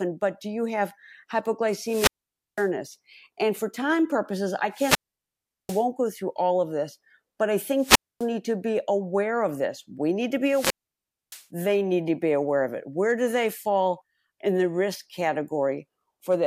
but do you have hypoglycemia unawareness? And for time purposes, I won't go through all of this, but I think need to be aware of this. We need to be They need to be aware of it. Where do they fall in the risk category for